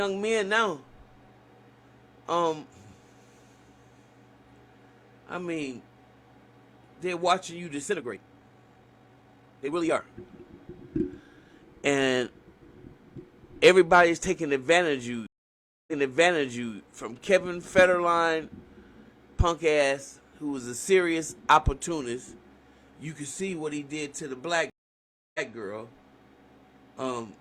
young men now. Um, I mean, they're watching you disintegrate. They really are. And everybody's taking advantage of you from Kevin Federline, punk ass, who was a serious opportunist. You can see what he did to the black girl. Um,